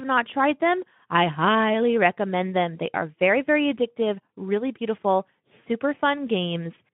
not tried them, I highly recommend them. They are very, very addictive, really beautiful, super fun games,